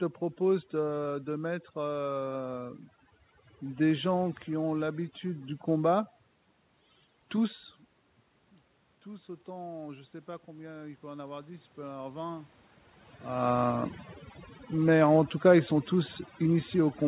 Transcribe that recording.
te propose de, de mettre euh, des gens qui ont l'habitude du combat, tous tous autant, je ne sais pas combien il peut en avoir 10, il peut en avoir 20, euh, mais en tout cas, ils sont tous initiés au